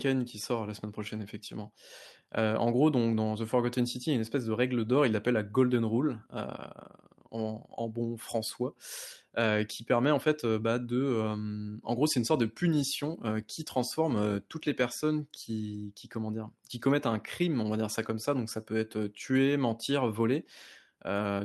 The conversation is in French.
qui sort la semaine prochaine, effectivement. Euh, en gros, donc, dans The Forgotten City, il y a une espèce de règle d'or, il l'appelle la Golden Rule, euh, en, bon françois, euh, qui permet en fait bah, de... en gros, c'est une sorte de punition qui transforme toutes les personnes qui, qui, comment dire, qui commettent un crime, on va dire ça comme ça, donc ça peut être tuer, mentir, voler.